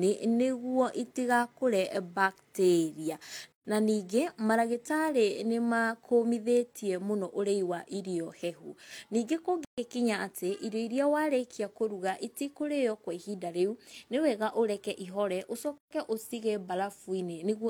nĩguo itigakũre bakitĩria. Na ningĩ maragĩtarĩ nĩmakũmithĩtie mũno ũrĩi wa irio hehu. Ningĩ kũngĩkinya atĩ irio iria warĩkia kũruga itikũrĩo kwa ihinda rĩu, nĩwega ũreke ihore ũcoke ũcige barabu-inĩ, nĩguo